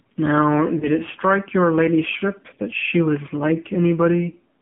Now, did it strike your ladyship that she was like anybody?